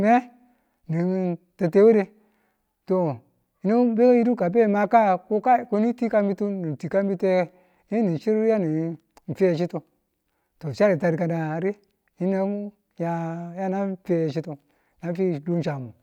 me, ni tatte ware to yini beka yidu kabe a maka ko ka ni twi kambitu ni̱ twi kambitu nge yinu ni chiru yani fuye chitu to charitu a rigan a ri yinu yanan fiye chi̱tu na fi dum chambu